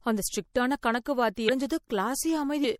அந்த ஸ்ட்ரிக்டான கணக்கு வாத்தியார் நுழைஞ்சதும் கிளாசே அமைதியாயிடுச்சு.